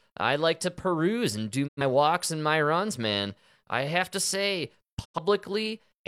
I like to peruse and do my walks and my runs, man. I have to say, publicly,